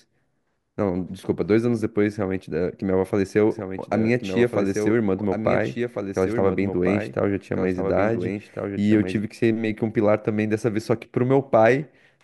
Não, desculpa, dois anos depois realmente da- que minha avó faleceu, a minha tia faleceu, irmã do meu pai, que ela já estava bem doente e tal, já tinha mais idade, e eu tive que ser meio que um pilar também dessa vez, só que pro meu pai,